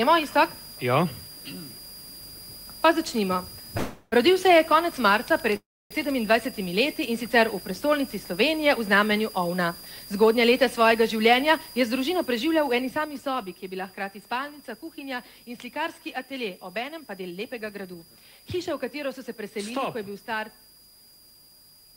Gremo, istok? Jo. Ja. Pa začnimo. Rodil se je konec marca pred 27 leti in sicer v prestolnici Slovenije v znamenju Ovna. Zgodnja leta svojega življenja je z družino preživljal v eni sami sobi, ki je bila hkrati spalnica, kuhinja in slikarski atelje, ob enem pa del lepega gradu. Hiša, v katero so se preselili, Stop. ko je bil star